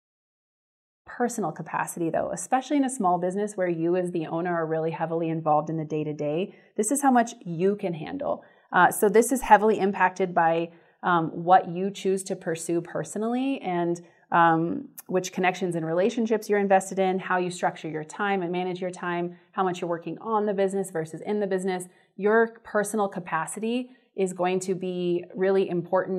also have to think about personal capacity, though, especially in a small business where you, as the owner, are really heavily involved in the day to day. This is how much you can handle. Uh, so, this is heavily impacted by um, what you choose to pursue personally and um, which connections and relationships you're invested in, how you structure your time and manage your time, how much you're working on the business versus in the business. Your personal capacity is going to be really important,